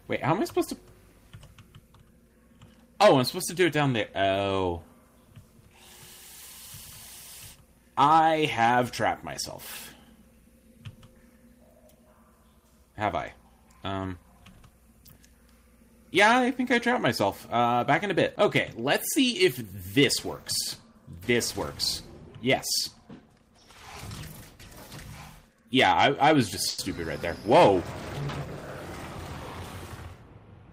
Wait, how am I supposed to... Oh, I'm supposed to do it down there. Oh. I have trapped myself. Have I? Um... Yeah, I think I trapped myself. Uh, back in a bit. Okay, let's see if this works. This works. Yes yeah, I, I was just stupid right there. Whoa.